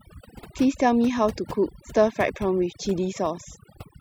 Please Tell Me How to Cook Stir Fried Prawn with Chili Sauce